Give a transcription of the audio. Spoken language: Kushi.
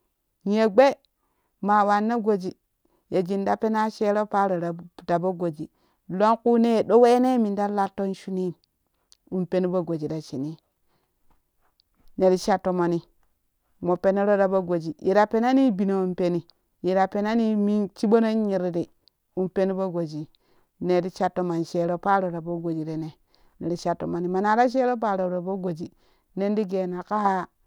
niyo gbee ma wanna goji ya shunɗa pena shero paro ta po goji longkune ɗoo wene minta laffan shunin in pen po goji ta shuni nero sha tomonin mo penoro ta po goji yera penani binon peni yera penani min chiɓa men nyirri in pen po goji neri sha tomon shero paroo ra po goji rene neri sha tomoni mana ra shero paro rapo goji nenti genaƙaa